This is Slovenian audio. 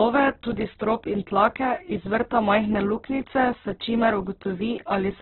tudi strop in tlake, izvrta majhne luknjice, s čimer ugotovi, ali